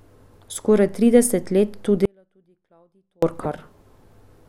Skoraj trideset let tu Torkar.